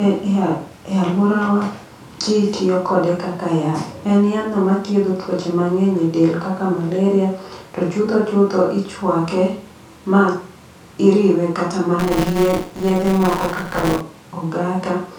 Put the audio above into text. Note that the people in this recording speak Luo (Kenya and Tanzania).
e alworawa ji tiyo kode kaka yath. En yadhno ma thiedho tuoche mang'eny e del kaka maleria, to chutho chutho ichwake. Ma iriwe kata mana gi yedhe moko kaka o ogaka.